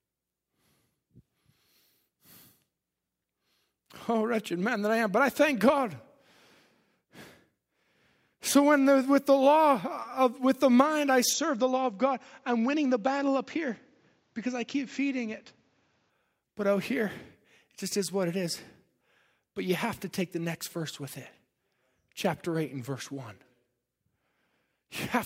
Oh, wretched man that I am. But I thank God. So when the, with the law of, with the mind I serve the law of God, I'm winning the battle up here because I keep feeding it. But out here, it just is what it is. But you have to take the next verse with it chapter 8 and verse 1. You have